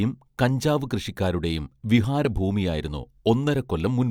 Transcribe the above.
കഞ്ചാവു കൃഷിക്കാരുടെയും വിഹാര ഭൂമിയായിരുന്നു ഒന്നരക്കൊല്ലം